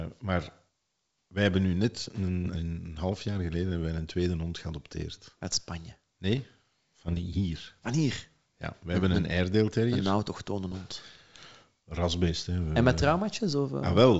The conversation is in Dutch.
maar wij hebben nu net een, een half jaar geleden wij een tweede hond geadopteerd. Uit Spanje. Nee, van hier. Van hier? Ja, we hebben een airdeelterrier. Een autochtone hond. Rasbeest. Hè. en met traumatjes? Of, eh? Ah, wel.